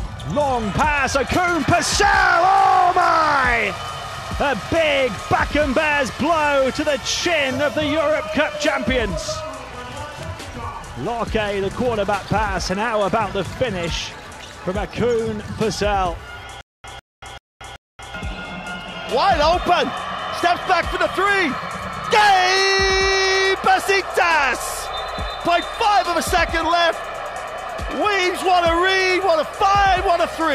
Long pass, Akoon-Purcell. oh my! A big Bakken Bears blow to the chin of the Europe Cup champions. Locke, the cornerback pass, and now about the finish from Akun Pascal. Wide open, steps back for the three. Gay Basitas! Point five of a second left. Weems, what a read, what a five, what a